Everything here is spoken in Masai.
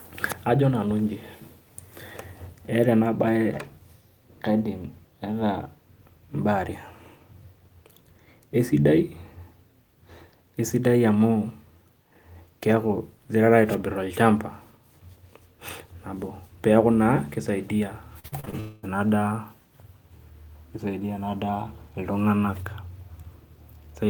Ajo nanu iji, eeta enabae kaidim eeta imbaa are. Esidai, esidai amu, keeku girara aitobir olchamba, nabo peku naa kisaidia enadaa kisaidia enadaa iltung'anak. Kisaidia